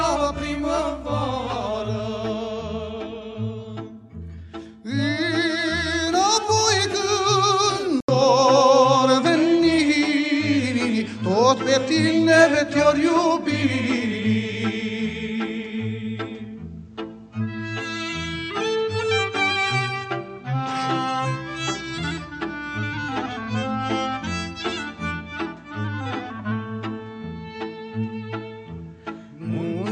la primăvară.